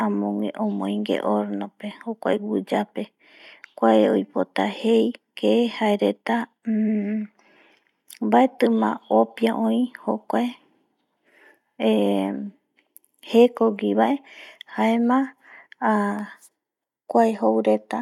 amogue omoniwe horno pe kuae oipota jei que jae reta baetima opia oi jokuae jeko wi bae, jaema kuae jou reta